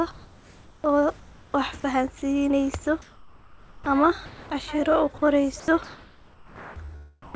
, oo wax fahansineyso ama cashiro u qoreyso